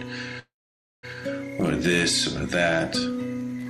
or this or that.